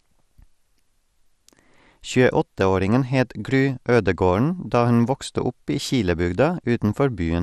28-åringen het Gry Ødegaarden da hun vokste opp i Kilebygda utenfor byen.